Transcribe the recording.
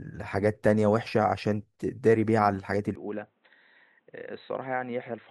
حاجات تانية وحشة عشان تداري بيها على الحاجات الأولى الصراحة يعني يحيى